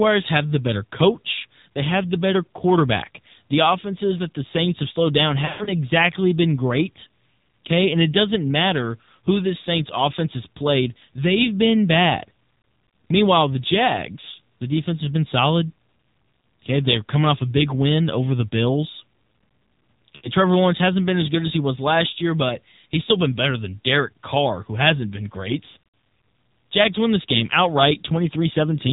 have the better coach. They have the better quarterback. The offenses that the Saints have slowed down haven't exactly been great. Okay, and it doesn't matter who this Saints offense has played, they've been bad. Meanwhile, the Jags, the defense has been solid. Okay, they're coming off a big win over the Bills. Trevor Lawrence hasn't been as good as he was last year, but he's still been better than Derek Carr, who hasn't been great. Jags win this game outright 23 17.